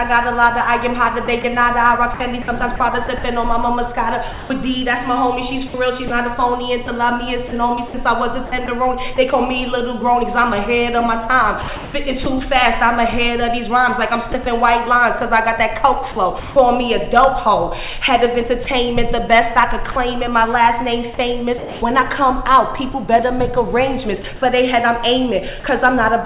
I got a lot of. I am hotter than you nada. I rock Fendi, sometimes Prada, sipping on my mama's Moscata with D. That's my homie. She's for real. She's not a phony. And to love me is to know me since I was a tenderone. They call me little grown cause I'm ahead of my time. Spitting too fast, I'm ahead of these rhymes. Like I'm sniffing white lines, cause I got that coke flow. Call me a dope hoe. Head of entertainment, the best I could claim. in my last name famous. When I come out. People better make arrangements for they head I'm aiming. Cause I'm not a